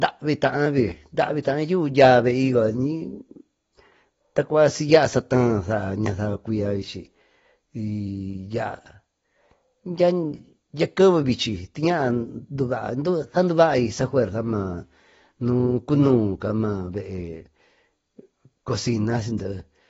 yuú dya vey tacua siyaa sa taá ñasaba cuya vichi tyña duvaa saanduvai saa fuerza saaduva cocina nu candú